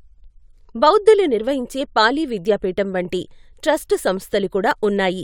బౌద్ధులు నిర్వహించే పాలీ విద్యాపీఠం వంటి ట్రస్ట్ సంస్థలు కూడా ఉన్నాయి.